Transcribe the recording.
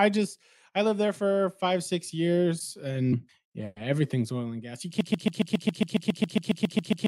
I just I lived there for five, six years and yeah, everything's oil and gas. You can't if